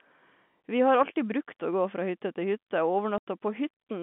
Vi har alltid brukt å gå fra hytte til hytte og overnatta på hyttene.